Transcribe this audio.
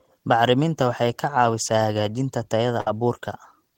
Bacriminta waxay ka caawisaa hagaajinta tayada abuurka.